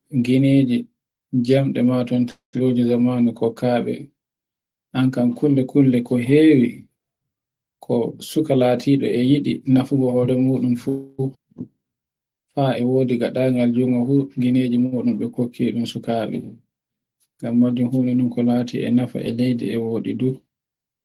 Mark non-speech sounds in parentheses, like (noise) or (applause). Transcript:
gineji, jamɗe matintiroɗe zamanu kokkaɓe, an kan kulle-kulle ko hewo (noise) ko suka laatiɓe e yiɗi nofo hore muɗum faa e wodi ngaɗangal ɓe kokke ɗun sukaɓe, (noise) ngammajum fu ko lati ko nafe e lyde e woɗi